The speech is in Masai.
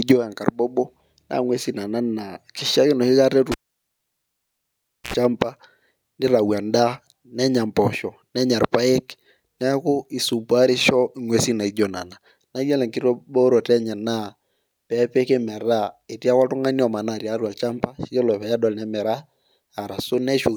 naijo enkarbobo, naa ng'uesin nena naa kisho ake naaji etuunisho edaa nenya mpoosho nenys ilbaeke, kisumpuarisho nguesin naijo nena. Ore enkibooroto enye etii ake oltungani omanaa tiatua olchampa. Iyiolo peedol nemanaa, aaraa. Neshuku